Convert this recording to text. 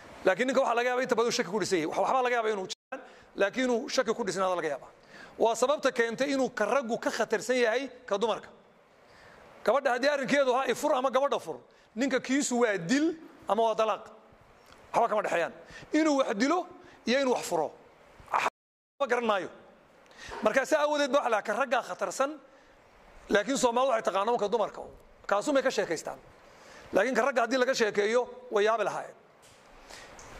laakiin ninka waxa laga yaaba inta badan shaki ku dhisan yahay waxbaa laga yaaba inuu laakiin inuu shaki ku dhisnaada laga yaaba waa sababta keentay inuu ka raggu ka khatarsan yahay ka dumarka gabadha haddii arrinkeedu ahaa ifur ama gabadha fur ninka kiisu waa dil ama waa dalaaq waxba kama dhexeeyaan inuu wax dilo iyo inuu wax furo xal garan maayo markaa si aawadeed ba waa ka raggaa khatarsan laakiin soomaalida waxay taqaanaan ka dumarka kaasum bay ka sheekaystaan laakiin ka ragga haddii laga sheekeeyo way yaabi lahaayeen